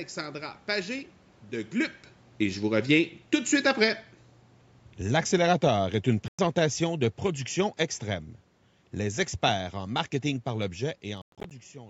Alexandra Pagé de Glup et je vous reviens tout de suite après. L'accélérateur est une présentation de production extrême. Les experts en marketing par l'objet et en production